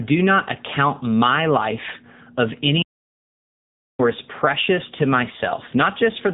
do not account my life of any nor is precious to myself, not just for